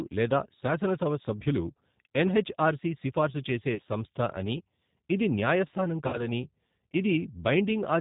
లేదా శాసనసభ సభ్యులు ఎన్ హెచ్ ఆర్ సి సిఫార్సు చేసే సంస్థ అని ఇది న్యాయస్థానం కాదని ఇది బైండింగ్